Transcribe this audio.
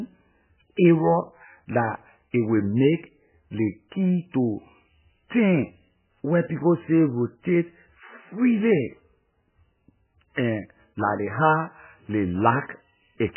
area la a wey make ley key to turn white people say rotate freely and la ley how ley lack a